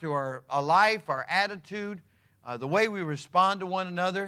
through our, our life, our attitude, uh, the way we respond to one another.